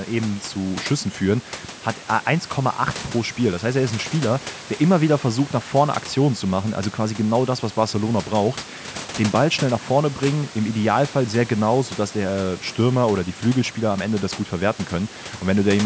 eben zu Schüssen führen, hat er 1,8 pro Spiel. Das heißt, er ist ein Spieler, der immer wieder versucht, nach vorne Aktionen zu machen, also quasi genau das, was Barcelona braucht. Den Ball schnell nach vorne bringen, im Idealfall sehr genau, sodass der Stürmer oder die Flügelspieler am Ende das gut verwerten können. Und wenn du da